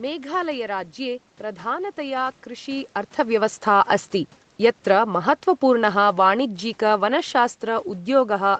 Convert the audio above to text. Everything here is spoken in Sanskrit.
मेघालय राज्ये प्रधानतया कृषि अर्थव्यवस्था अस्ति, यत्र महत्त्वपूर्णः वाणिज्यिक वनशास्त्र उद्योगः